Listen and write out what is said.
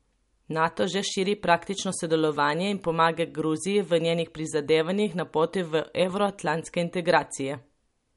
Nato že širi praktično sodelovanje in pomaga Gruziji v njenih prizadevanjih na poti v evroatlantske integracije.